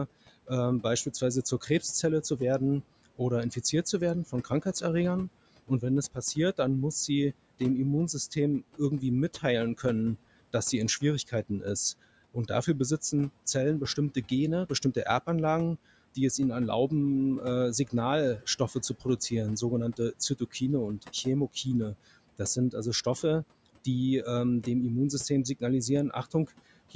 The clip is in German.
ähm, beispielsweise zur Krebszelle zu werden oder infiziert zu werden von Krankheitserregern. Und wenn das passiert, dann muss sie dem Immunsystem irgendwie mitteilen können, dass sie in Schwierigkeiten ist. Und dafür besitzen Zellen bestimmte Gene, bestimmte Erbanlagen, die es ihnen erlauben, äh, Signalstoffe zu produzieren, sogenannte Zytokine und Chemokine. Das sind also Stoffe, die ähm, dem Immunsystem signalisieren, Achtung,